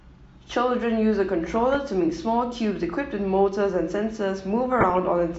children use a controller to make small cubes equipped with motors and sensors move around on